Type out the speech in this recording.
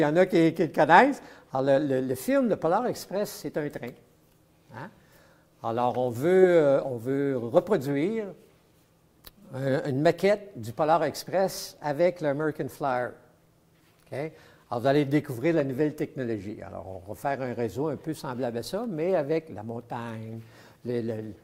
y en a qui, le connaissent. Alors, le, film, le Polar Express, c'est un train. Hein? Alors, on veut, euh, on veut reproduire une maquette du Polar Express avec l'American Flyer. Alors, vous allez découvrir la nouvelle technologie. Alors, on va faire un réseau un peu semblable à ça, mais avec la montagne, le,